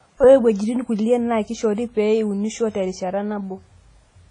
ore iwejitin kulie naa kishoro pee iunisho terishata nabo